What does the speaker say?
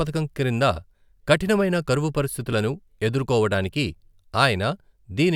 పథకం క్రింద కఠినమైన కరువు పరిస్థితులను ఎదుర్కోవడానికి ఆయన దీనిని